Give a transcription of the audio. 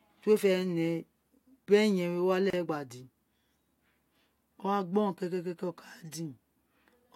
ti uwo fẹ néè biri ẹyẹn wé o wa leghe gba din o wa gbọrọm kẹkẹkẹ o káà din,